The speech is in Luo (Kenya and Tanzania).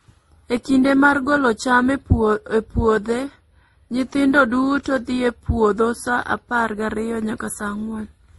E kinde mar golo cham e puodhe, nyithindo duto dhi e puodho sa apar gariyo nyaka saa ang'uen